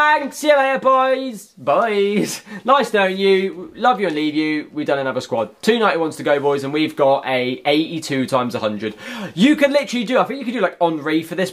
Bang! See you later, boys! Boys! Nice knowing you. Love you and leave you. We've done another squad. 291s to go, boys, and we've got a 82 times 100. You can literally do... I think you could do, like, Henry for this